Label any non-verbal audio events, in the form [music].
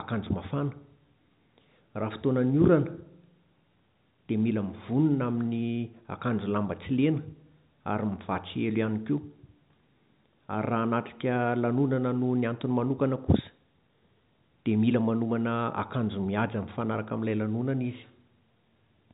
akanjo mafana. Raha fotoanan'ny orana dia mila mivonona amin'ny [hesitation] akanjo lamba tsy lena ary mivatsy elo ihany koa. Ary raha hanatrika [hesitation] lanonana noho ny antony manokana kosa dia mila manomana akanjo mihaja mifanaraka amin'ilay lanonana izy